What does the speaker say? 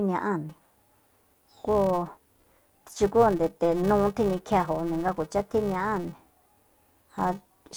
ña'ande ku xukunde nde nú tjinikiejo nga kuacha tjiña'ánde ja